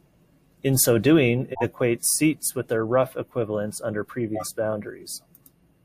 In so doing, it equates seats with their rough equivalents under previous boundaries.